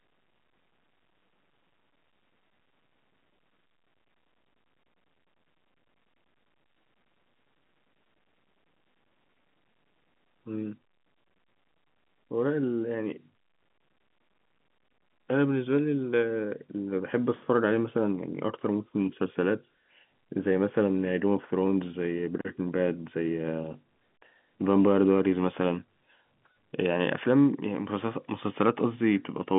مم. هو لا ال... يعني انا بالنسبه لي ال- اللي بحب اتفرج عليه مثلا يعني اكتر ممكن مسلسلات زي مثلا جيم اوف ثرونز زي بريكنج باد زي فامباير دايريز مثلا يعني افلام يعني مسلسلات مسلسلات قصدي بتبقى